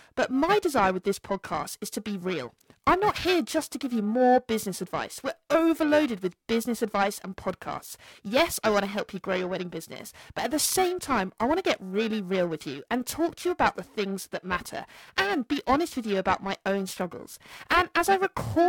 but my desire with this podcast is to be real. I'm not here just to give you more business advice. We're overloaded with business advice and podcasts. Yes, I want to help you grow your wedding business, but at the same time, I want to get really real with you and talk to you about the things that matter and be honest with you about my own struggles. And as I record